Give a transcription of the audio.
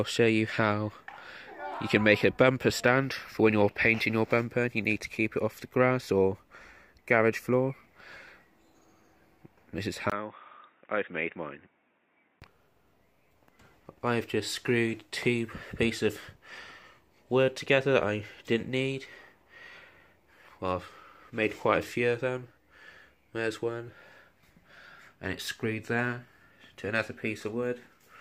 show you how you can make a bumper stand for when you're painting your bumper and you need to keep it off the grass or garage floor. This is how I've made mine. I've just screwed two pieces of wood together that I didn't need. Well, I've made quite a few of them. There's one and it's screwed there to another piece of wood,